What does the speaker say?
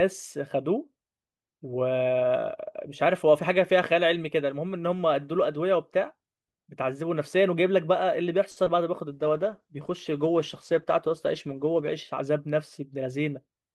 ناس خدوه ومش عارف هو في حاجة فيها خيال علمي كده المهم ان هم ادوا له ادوية وبتاع بتعذبه نفسيا وجايب لك بقى اللي بيحصل بعد ما بياخد الدواء ده بيخش جوه الشخصيه بتاعته يا اسطى يعيش من جوه بيعيش عذاب نفسي ابن لذينه